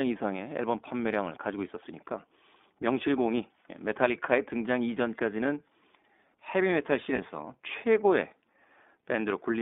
장 이상의 앨범 판매량을 가지고 있었으니까 명실공히 메탈리카의 등장 이전까지는 헤비메탈 씬에서 최고의 밴드로